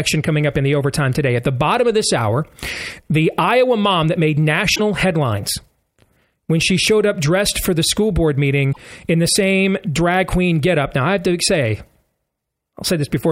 election coming up in the overtime today. At the bottom of this hour, the Iowa mom that made national headlines when she showed up dressed for the school board meeting in the same drag queen getup. Now, I have to say, I'll say this before